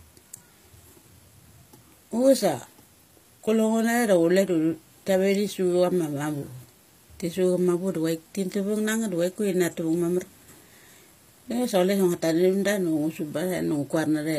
muchus sa chule ngo ngu natha da thi su ama mambu. Thi su am mambu du chuai ti tavung na ngeth da chua ku ia thi na tavung mamar. Kule sa ngua tan nathum da ngu su ba tha da ngua kar na thaia